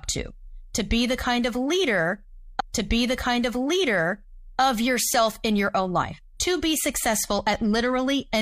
to, to be the kind of leader of yourself in your own life to be successful at literally